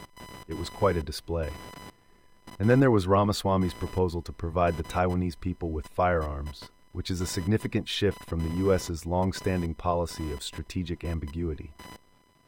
It was quite a display. And then there was Ramaswamy's proposal to provide the Taiwanese people with firearms, which is a significant shift from the U.S.'s longstanding policy of strategic ambiguity.